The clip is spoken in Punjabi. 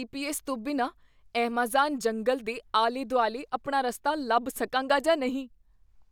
ਜੀ.ਪੀ.ਐੱਸ. ਤੋਂ ਬਿਨਾਂ ਐੱਮਾਜ਼ਾਨ ਜੰਗਲ ਦੇ ਆਲੇ ਦੁਆਲੇ ਆਪਣਾ ਰਸਤਾ ਲੱਭ ਸਕਾਂਗਾ ਜਾਂ ਨਹੀਂ